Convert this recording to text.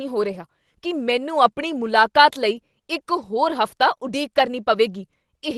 ਹੋ ਰਿਹਾ ਕੀ ਮੈਨੂੰ ਆਪਣੀ ਮੁਲਾਕਾਤ ਲਈ ਇੱਕ ਹੋਰ ਹਫ਼ਤਾ ਉਡੀਕ ਕਰਨੀ ਪਵੇਗੀ।